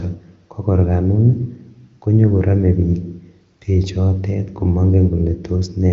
kokorkanyi konyikoromei biik bechotet komaingen kole toss ne